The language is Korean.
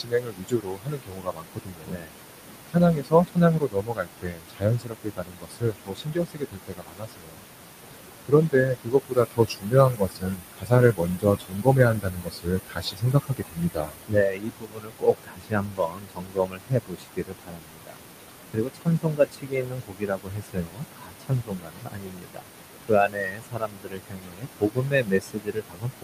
진행을 위주로 하는 경우가 많거든요. 네. 찬양에서 찬양으로 넘어갈 때 자연스럽게 가는 것을 더 신경 쓰게 될 때가 많아서요. 그런데 그것보다 더 중요한 것은 가사를 먼저 점검해야 한다는 것을 다시 생각하게 됩니다. 네, 이 부분을 꼭 다시 한번 점검을 해 보시기를 바랍니다. 그리고 찬송가 측에 있는 곡이라고 해서요. 다 찬송가는 아닙니다. 그 안에 사람들을 향해 복음의 메시지를 담은